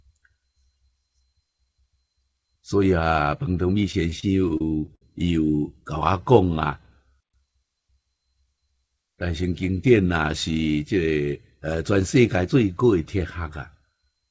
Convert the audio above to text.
所以啊，彭德米先生又又甲我讲啊，大成经典啊，是即呃全世界最高诶铁盒啊。